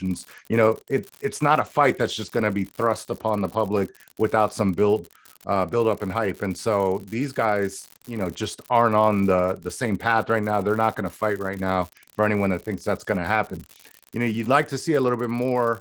you know it it's not a fight that's just going to be thrust upon the public without some build uh, build up and hype. And so these guys, you know, just aren't on the the same path right now. They're not going to fight right now. For anyone that thinks that's going to happen, you know, you'd like to see a little bit more